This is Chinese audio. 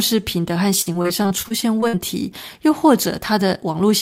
是品德和行为上出现问题，又或者他的网络形